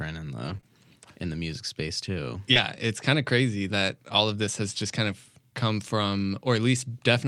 in the in the music space too. Yeah, it's kind of crazy that all of this has just kind of come from, or at least definitely